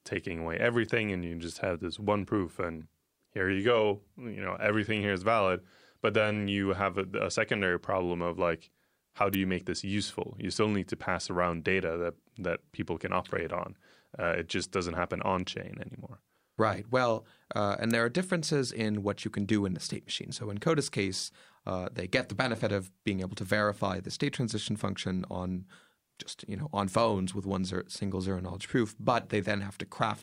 taking away everything, and you just have this one proof, and here you go, you know, everything here is valid. But then you have a, a secondary problem of like, how do you make this useful? You still need to pass around data that that people can operate on. Uh, it just doesn't happen on chain anymore. Right. Well, uh, and there are differences in what you can do in the state machine. So in Coda's case, uh, they get the benefit of being able to verify the state transition function on just you know on phones with one zero, single zero knowledge proof, but they then have to craft